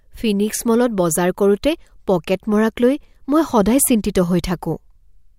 Phoenix মলত বজাৰ কৰোঁতে পকেট মৰাক লৈ মই সদায় চিন্তিত হৈ থাকোঁ।